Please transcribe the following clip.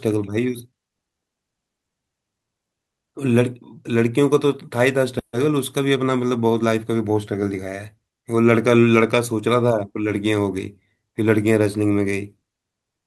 struggle भाई उस- लड़ लड़कियों का तो था ही था स्ट्रगल उसका भी अपना मतलब बहुत लाइफ का भी बहुत स्ट्रगल दिखाया है वो लड़का लड़का सोच रहा था पर लड़कियां हो गई फिर लड़कियां रेसलिंग में गई